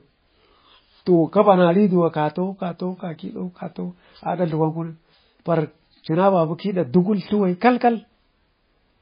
to kabana riduwa ka tau kato nen ka ƙədau kato nen ka ƙədau kato nen aɗa dlugwankun par cina babu kəda dluwai kalkal